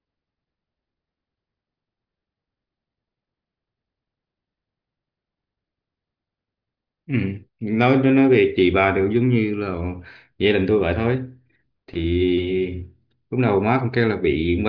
ừ. nói nói nói về chị bà đều giống như là gia đình tôi vậy thôi thì lúc đầu má cũng kêu là bị ba